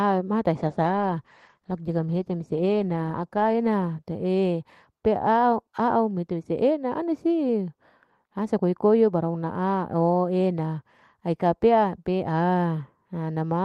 au ma tai sasa, jaga mi hete misehe na akaena tee pea aau mete mise ena ani si, hasa koi koi yo barona aau enaae aeka peaa, ana ma.